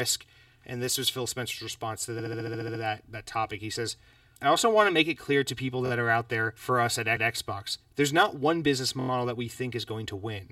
risk. And this was Phil Spencer's response to that that topic. He says. I also want to make it clear to people that are out there for us at Xbox there's not one business model that we think is going to win.